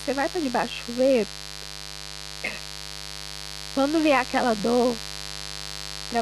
"Você vai pra debaixo do chuveiro, quando vier aquela dor pra